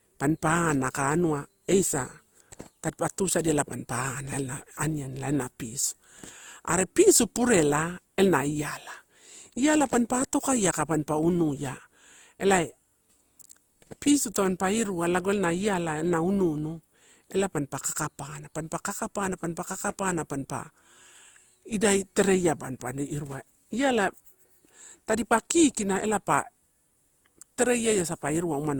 Panipa ana aka anua eisa tadipa tusadia ela pampa ana ela na aniani elae, elana pisu. Are pisu purela na iala iala panipa atokaia aka panipa unuia, elae pisu tampa irua lago ena iala na unu unu ela pampa kakapana, pampa idai tereia pam poni irua. Lala tadipa kikina ela pa tereiaiasa pa irua umano